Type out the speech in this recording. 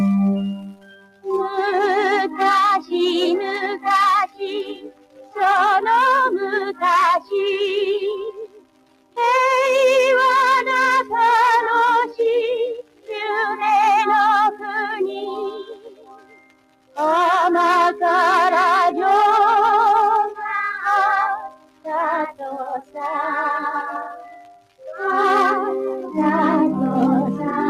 昔平和な楽しい夢の国おまかせ